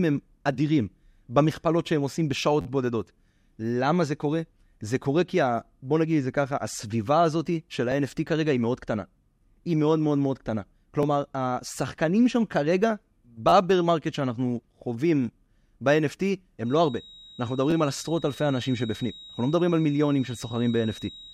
הם אדירים במכפלות שהם עושים בשעות בודדות. למה זה קורה? זה קורה כי, ה, בוא נגיד את זה ככה, הסביבה הזאת של ה-NFT כרגע היא מאוד קטנה. היא מאוד מאוד מאוד קטנה. כלומר, השחקנים שם כרגע, בבר מרקט שאנחנו חווים ב-NFT, הם לא הרבה. אנחנו מדברים על עשרות אלפי אנשים שבפנים. אנחנו לא מדברים על מיליונים של סוחרים ב-NFT,